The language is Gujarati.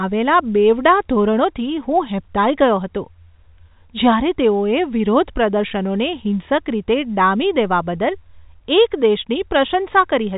આવેલા બેવડા ધોરણોથી હું હેબતાઈ ગયો હતો, જ્યારે તેઓએ વિરોધપ્રદર્શનોને હિંસક રીતે ડામી દેવા બદલ એક દેશની પ્રશંસા કરી